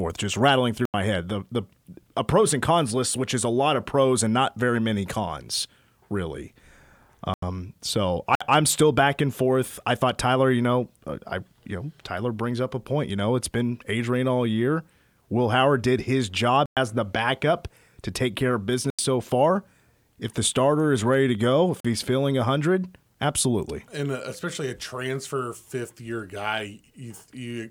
forth, just rattling through my head the the a pros and cons list, which is a lot of pros and not very many cons, really. Um, so I, I'm still back and forth. I thought Tyler, you know, uh, I you know Tyler brings up a point. You know, it's been Adrian all year. Will Howard did his job as the backup to take care of business so far. If the starter is ready to go, if he's feeling 100, Absolutely. And uh, especially a transfer fifth year guy, you, you